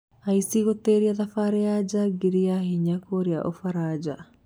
Aici gũtĩria thabari ya jagiri ya hinya kũrĩa ũfaraja